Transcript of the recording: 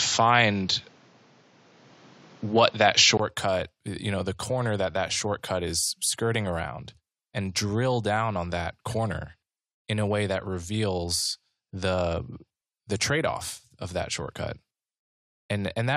find what that shortcut, you know, the corner that that shortcut is skirting around and drill down on that corner in a way that reveals the the trade-off of that shortcut. And and that